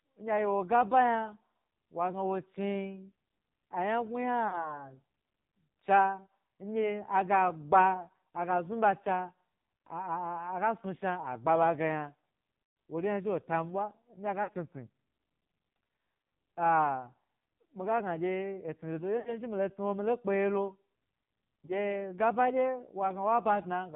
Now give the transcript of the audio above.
ndye a yi wo gaba yna wa gna wo chni ayna snu ynacha ndye a gba aga znu ɓa cha aaa aga snu shna a shan ɓa ge yna wori hna zhi wo tan ɓwa ndye aga tsni tsni ba nga sna dge etsni dodo yio be zhi mi tsni wo yna mi lo kpe ye lo gaba dye wo gna ba dna